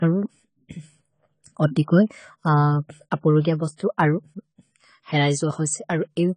अति कोइ अपुरुगिअ बस्तु अरु। हेल इस्व होइसे अरु। ए